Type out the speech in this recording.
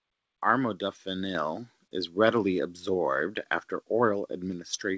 Armodafinil is readily absorbed after oral administration.